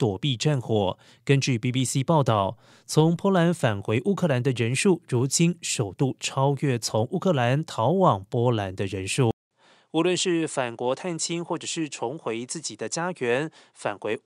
躲避战火。根据 BBC 报道，从波兰返回乌克兰的人数，如今首度超越从乌克兰逃往波兰的人数。无论是返国探亲，或者是重回自己的家园，返回